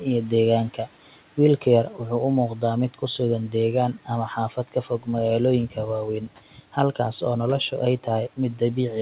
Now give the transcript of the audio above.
iyo deegaanka. Wiilka yar wuxuu u muuqdaa mid ku sugan deegaan ama xaafad ka fog magaalooyinka waaweyn, halkaas oo nolosha ay tahay mid dabiici